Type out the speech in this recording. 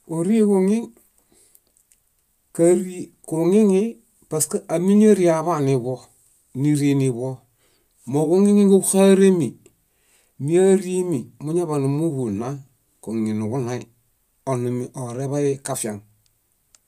Óriġuŋiŋ, kári kuŋiŋi pask ámiñari aḃaniḃo, níri niḃo. Móġuŋiŋiġuxaremi, míarimimuñaḃanumuhu nna. Kuŋiŋiniġuɭaĩ, oɭumioreḃay kafiaŋ.